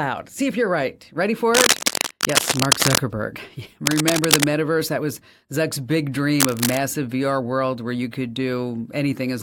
loud. See if you're right. Ready for it? Yes, Mark Zuckerberg. Remember the metaverse? That was Zuck's big dream of massive VR world where you could do anything as